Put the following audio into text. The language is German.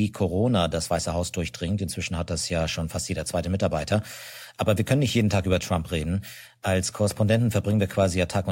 wie Corona das Weiße Haus durchdringt. Inzwischen hat das ja schon fast jeder zweite Mitarbeiter. Aber wir können nicht jeden Tag über Trump reden. Als Korrespondenten verbringen wir quasi ja Tag und